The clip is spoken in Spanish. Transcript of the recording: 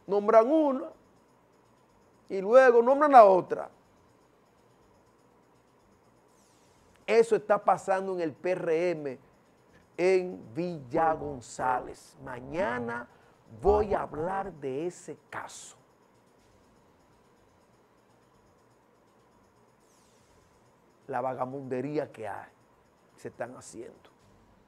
Nombran una y luego nombran la otra. Eso está pasando en el PRM en Villa González. Mañana voy a hablar de ese caso. La vagamundería que hay, se están haciendo.